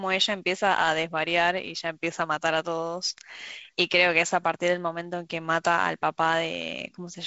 ella empieza a desvariar y ya empieza a matar a todos. Y creo que es a partir del momento en que mata al papá de, ¿cómo se